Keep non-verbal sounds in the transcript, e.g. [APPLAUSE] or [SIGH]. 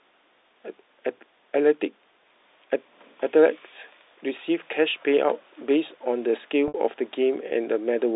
[UNINTELLIGIBLE] athletes receive cash payouts based on the scale of the game and medal